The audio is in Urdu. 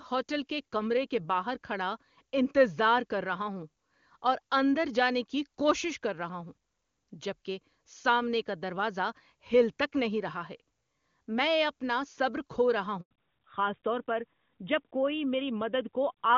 ہوٹل کے کمرے کے باہر کھڑا انتظار کر رہا ہوں اور اندر جانے کی کوشش کر رہا ہوں، جب کہ سامنے کا دروازہ ہل تک نہیں رہا ہے! میں اپنا صبر کھو رہا خاص طور پر جب کوئی میری مدد کو